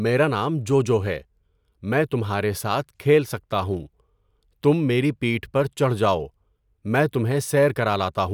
میرا نام جوجو ہے۔ میں تمہارے ساتھ کھیل سکتا ہوں۔ تم میری پیٹھ پر چڑھ جاؤ۔ میں تمہیں سیر کرا لاتا